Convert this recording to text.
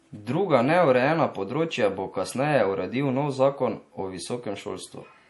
Druga neurejena področja bo kasneje uredil nov zakon o visokem šolstvu.